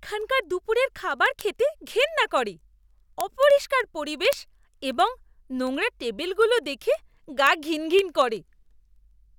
এখানকার দুপুরের খাবার খেতে ঘেন্না করে। অপরিষ্কার পরিবেশ এবং নোংরা টেবিলগুলো দেখে গা ঘিনঘিন করে।